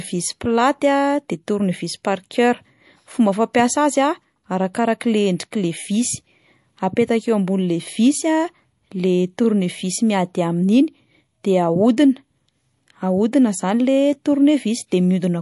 tournevis plat a de tournevis parker, fomba fampiasa azy a arakarak'le endrik'le visy, apetaka eo ambonin'le visy a le tournevis miady aminy iny de ahodina, ahodina zany le tournevis de mihodina